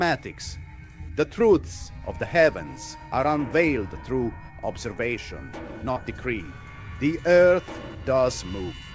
mathematics the truths of the heavens are unveiled through observation, not decree. The earth does move.